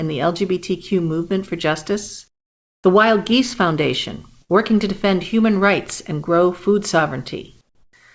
the LGBTQ movement for justice. The Wild Geese Foundation, working to defend human rights and grow food sovereignty.